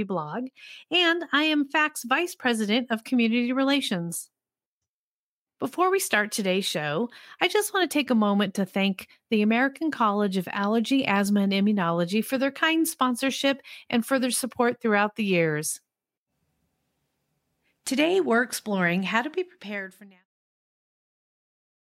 blog, and I am FACT's Vice President of Community Relations. Before we start today's show, I just want to take a moment to thank the American College of Allergy, Asthma, and Immunology for their kind sponsorship and for their support throughout the years. Today, we're exploring how to be prepared for natural disasters when you need